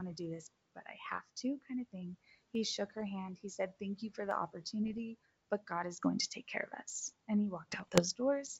to do this, but I have to, kind of thing. He shook her hand. He said, Thank you for the opportunity, but God is going to take care of us. And he walked out those doors